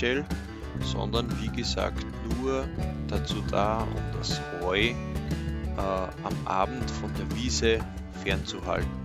sondern wie gesagt nur dazu da, um das Heu äh, am Abend von der Wiese fernzuhalten.